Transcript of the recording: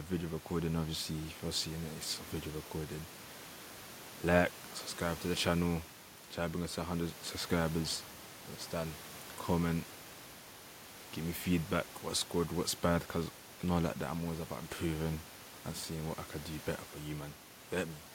a video recording. Obviously, if you're seeing it, it's a video recording. Like, subscribe to the channel. Try bring us to 100 subscribers. Understand? Comment. Give me feedback. What's good? What's bad? Cause not like that. I'm always about improving and seeing what I could do better for you, man. You get me?